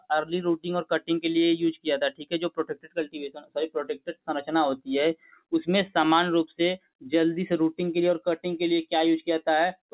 early rooting और cutting के लिए यूज किया था ठीक है जो प्रोटेक्टेड कल्टीवेशन सॉरी प्रोटेक्टेड संरचना होती है उसमें समान रूप से जल्दी से रूटिंग के लिए और कटिंग के लिए क्या यूज किया जाता है